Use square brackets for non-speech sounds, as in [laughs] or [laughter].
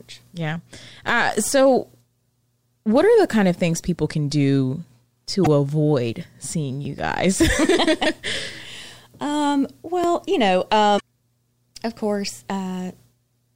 much. Yeah. Uh, so, what are the kind of things people can do to avoid seeing you guys? [laughs] [laughs] Um, well, you know, um, of course, uh,